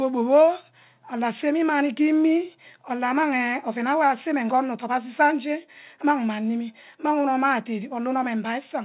iboh-boh ho or aseme imani gee imi or amange ouen wor onor usemeh ouerse gam nje amang meh amimi amang unowor adere, mmeh unum mmang aseng